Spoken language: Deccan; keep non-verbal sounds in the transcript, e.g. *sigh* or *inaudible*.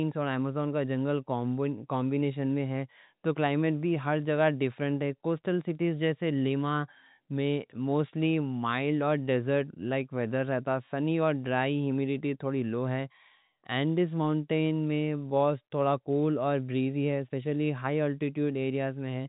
اور ایمازون کا جنگل *hesitation* کومبینیشن میں ہے۔ تو کلائمٹ بھی ہر جگہ ڈیفرنٹ ہے۔ کوسٹل سٹیز جیسے لیما میں موسٹلی مائلڈ اور ڈیزرٹ لائک ویڈر رہتا۔ سنی اور ڈرائی، ہمیڈیٹی تھوڑی لو ہے۔ اینڈس مانٹین میں بہت تھوڑا کول اور بریزی ہے، سپیشلی ہائی الٹیٹیوڈ ایریاز میں۔